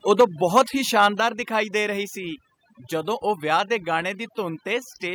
ਉਦੋਂ ਬਹੁਤ ਹੀ ਸ਼ਾਨਦਾਰ ਦਿਖਾਈ ਦੇ ਰਹੀ ਸੀ ਜਦੋਂ ਉਹ ਵਿਆਹ ਦੇ ਗਾਣੇ ਦੀ ਧੁਨ 'ਤੇ ਸਟੇਜ